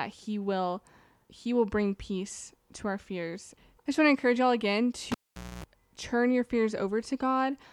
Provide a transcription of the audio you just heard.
He will He will bring peace to our fears. I just want to encourage y'all again to turn your fears over to God.